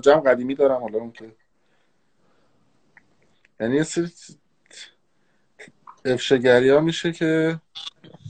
جمع قدیمی دارم حالا اون که یعنی یه سری افشگری ها میشه که